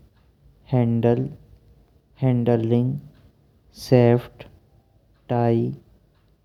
handle, handle ring, shaft, tie